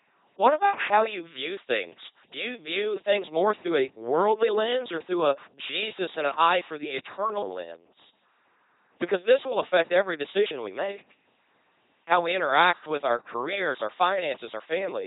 What about how you view things? Do you view things more through a worldly lens or through a Jesus and an eye for the eternal lens? Because this will affect every decision we make how we interact with our careers, our finances, our families.